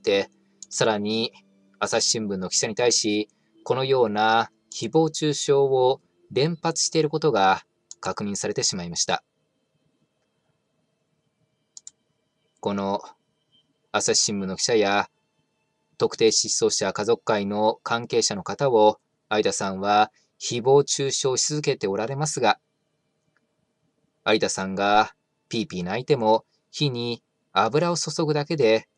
て、さらに朝日新聞の記者に対し、このような誹謗中傷を連発していることが確認されてしまいました。この朝日新聞の記者や特定失踪者家族会の関係者の方を有田さんは誹謗中傷し続けておられますが有田さんがピーピー泣いても火に油を注ぐだけで